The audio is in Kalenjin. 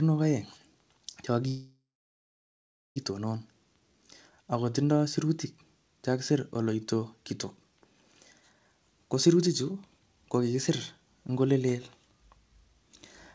karnok aeng che kakitonon, akotindoi sirutik che kakisir oloitokitok. Ko sirutik chu, ko kikisir ing' ole lel.